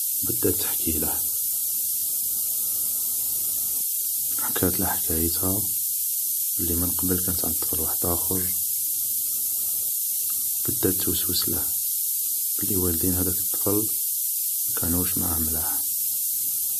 و بدات تحكيله ، حكاتله حكايتها ، بلي من قبل كانت عند طفل وحداخر و بدات توسوسله ، بلي والدين هداك الطفل مكنوش معاه ملاح و